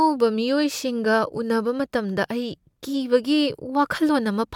ꯑꯅꯧꯕ ꯃꯤꯑꯣꯏꯁꯤꯡꯒ ꯎꯅꯕ ꯃꯇꯝꯗ ꯑꯩ ꯀꯤꯕꯒꯤ ꯋꯥꯈꯜꯂꯣꯟ ꯑꯃ